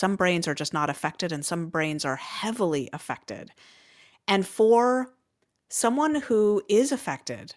Some brains are just not affected, and some brains are heavily affected. And for someone who is affected